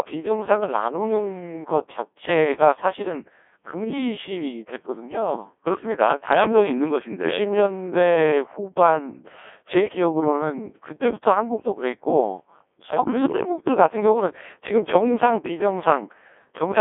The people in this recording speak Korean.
비정상을 나누는 것 자체가 사실은 금기시 됐거든요. 그렇습니다. 다양성이 90, 있는 것인데. 90년대 후반 제 기억으로는 그때부터 한국도 그랬고 선진국들 같은 경우는 지금 정상 비정상